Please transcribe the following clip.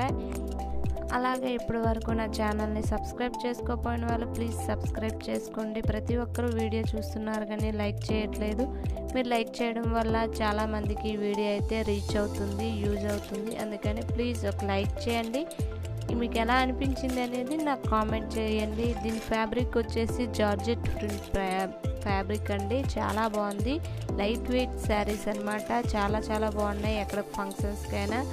అలాగే ఇప్పటి వరకు నా ఛానల్ని సబ్స్క్రైబ్ చేసుకోపోయిన వాళ్ళు ప్లీజ్ సబ్స్క్రైబ్ చేసుకోండి ప్రతి ఒక్కరూ వీడియో చూస్తున్నారు కానీ లైక్ చేయట్లేదు మీరు లైక్ చేయడం వల్ల చాలామందికి ఈ వీడియో అయితే రీచ్ అవుతుంది యూజ్ అవుతుంది అందుకని ప్లీజ్ ఒక లైక్ చేయండి మీకు ఎలా అనిపించింది అనేది నాకు కామెంట్ చేయండి దీని ఫ్యాబ్రిక్ వచ్చేసి జార్జెట్ ప్రింట్ ఫ్యాబ్రిక్ అండి చాలా బాగుంది లైట్ వెయిట్ శారీస్ అనమాట చాలా చాలా బాగున్నాయి ఎక్కడ ఫంక్షన్స్కైనా